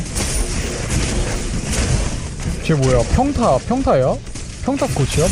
쟤 뭐야 평타 평타야? 평타 스코치야?